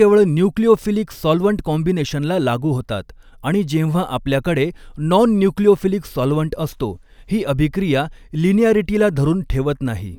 केवळ nucleophilic solvent कॉम्बिनेशनला लागू होतात आणि जेव्हा आपल्याकडे नॉन न्यूक्लिओफिलिक सॉल्व्हंट असतो ही अभिक्रिया लिनीॲरिटीला धरून ठेवत नाही.